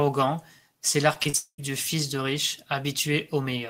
arrogant, c'est l'archétype du fils de riche habitué au meilleur.